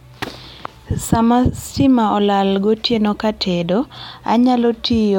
Sama stima olal gotieno ka atedo, anyalo tiyo